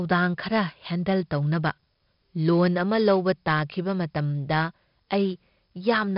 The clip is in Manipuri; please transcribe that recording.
ꯊꯧꯗꯥꯡ ꯈꯔ ꯍꯦꯟꯗꯜ ꯇꯧꯅꯕ ꯂꯣꯟ ꯑꯃ ꯂꯧꯕ ꯇꯥꯈꯤꯕ ꯃꯇꯝꯗ ꯑꯩ ꯌꯥꯝꯅ